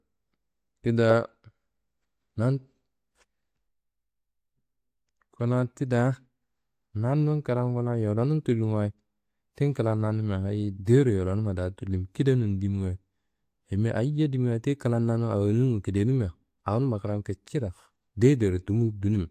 ti da kuna ti da nanun kramu yolonum tullu wayi tin klan nanimia hayiyi dero yolonumma da tullimi kidenum dimi wayi ayimia ayiye dimi wayi ti klan nanu awonu kidenimia awonumma klan kiciro dedero dumu dunimi